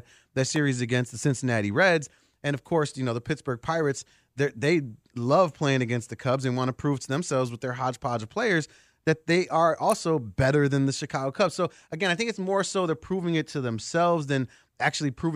that series against the Cincinnati Reds. And of course, you know, the Pittsburgh Pirates they love playing against the Cubs and want to prove to themselves with their hodgepodge of players that they are also better than the Chicago Cubs. So again, I think it's more so they're proving it to themselves than actually proving